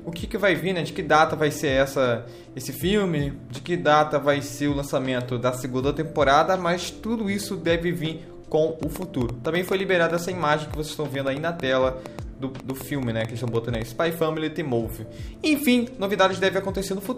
o que, que vai vir, né? De que data vai ser essa, esse filme, de que data vai ser o lançamento da segunda temporada, mas tudo isso deve vir com o futuro. Também foi liberada essa imagem que vocês estão vendo aí na tela do, do filme, né? Que estão botando aí Spy Family The Move. Enfim, novidades devem acontecer no futuro